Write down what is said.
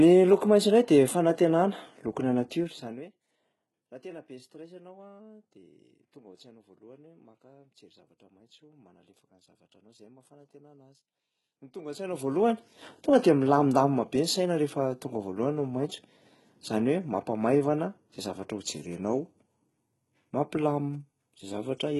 Ny loko maitso indray de fanantenana, lokonà natiora zany hoe raha tena be stress ianao a de tonga ao an-tsainao voalohany hoe makà- mijery zavatra maitso, manalefaka ny zavatra anao, zay no maha-fanantenana azy. Ny tonga ao an-tsainao voalohany tonga de milamindamina be ny saina rehefa tonga voalohany ny maitso, zany hoe mampamaivana zay zavatra ho jerenao, mampilamina izay zavatra